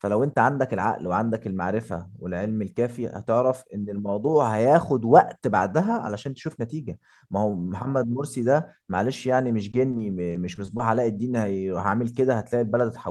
فلو انت عندك العقل وعندك المعرفه والعلم الكافي هتعرف ان الموضوع هياخد وقت بعدها علشان تشوف نتيجه ما هو محمد مرسي ده معلش يعني مش جني م- مش مصباح علاء الدين هي- هعمل كده هتلاقي البلد